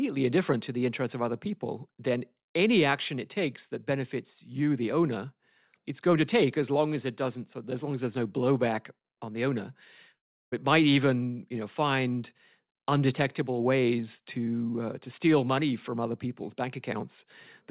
indifferent to the interests of other people, then any action it takes that benefits you, the owner, it's going to take as long as it doesn't, so as long as there's no blowback on the owner. it might even, you know, find undetectable ways to uh, to steal money from other people's bank accounts